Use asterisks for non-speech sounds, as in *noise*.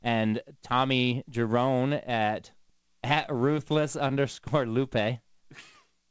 and Tommy Jerone at, at ruthless underscore Lupe. *laughs*